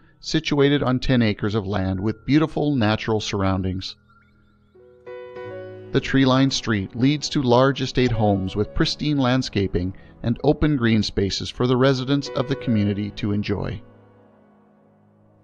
situated on 10 acres of land with beautiful natural surroundings. The tree lined street leads to large estate homes with pristine landscaping and open green spaces for the residents of the community to enjoy.